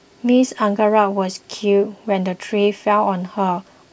Miss Angara was killed when the tree fell on her